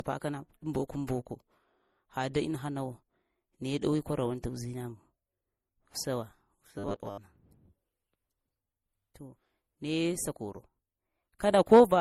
slapakana mbokanmboko ha da inahanawo naye ɗowee kwarawanta uzinaban usawa, usawa ɗughana. Tooh nayə sakoro kaɗa ko va